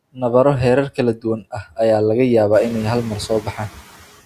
Nabaro heerar kala duwan ah ayaa laga yaabaa inay hal mar soo baxaan.